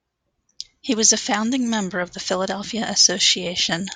He was a founding member of the Philadelphia Association,